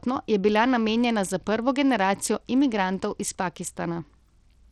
je bila namenjena za prvo generacijo imigrantov iz Pakistana.